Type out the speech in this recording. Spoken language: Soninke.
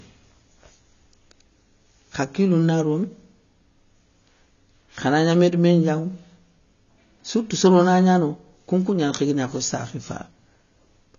kha kilou na romé, khanagna méda méndianŋou, sourtou soro na gna no kounkou gnana kho igagna kho sakhé fabé,